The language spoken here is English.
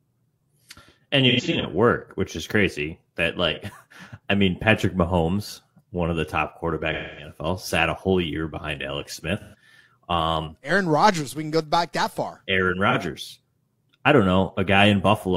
And you've seen it work, which is crazy. That like, I mean, Patrick Mahomes, one of the top quarterbacks NFL, sat a whole year behind Alex Smith. Um, Aaron Rodgers, we can go back that far. Aaron Rodgers, I don't know, a guy in Buffalo